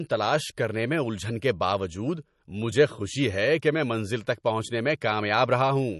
تلاش کرنے میں الجھن کے باوجود، مجھے خوشی ہے کہ میں منزل تک پہنچنے میں کامیاب رہا ہوں۔